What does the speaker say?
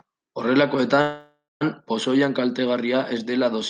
Horrelakoetan pozoian kaltegarria ez dela